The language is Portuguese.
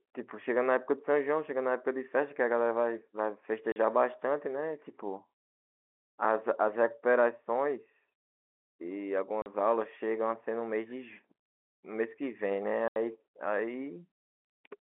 tipo, chega na época de São João, chega na época de festa, que a galera vai, vai festejar bastante, né? Tipo, as, as recuperações e algumas aulas chegam a ser no mês de, ju- no mês que vem, né? Aí, aí